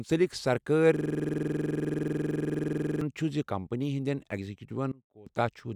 مُنسلِک سرکٲرۍ چُھ زِ کمپنی ہٕنٛدیٚن ایگزیکیٹون کوٗتاو چھُ